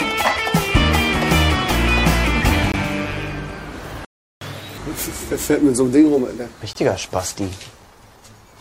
Der fährt mit so einem Ding rum, Alter. Richtiger Spasti.